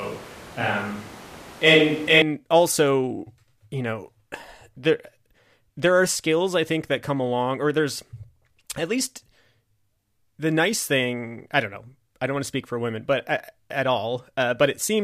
um, and and also you know there there are skills I think that come along, or there's at least the nice thing I don't know I don't want to speak for women, but uh, at all. Uh, but it seems